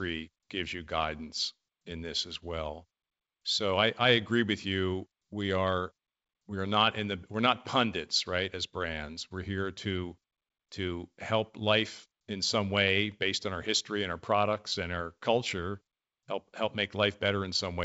gives you guidance in this as well. So I, I agree with you. We are we are not in the we're not pundits, right? As brands, we're here to to help life in some way based on our history and our products and our culture help help make life better in some way